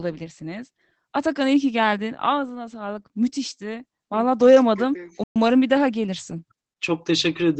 bulabilirsiniz. Atakan iyi ki geldin. Ağzına sağlık. Müthişti. Valla doyamadım. Umarım bir daha gelirsin. Çok teşekkür